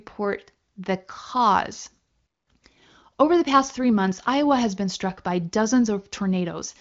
report the cause over the past three months, Iowa has been struck by dozens of tornadoes.